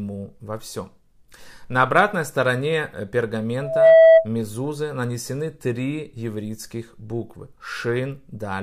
Ему во всем. На обратной стороне э, пергамента мезузы нанесены три еврейских буквы – Шин, Далит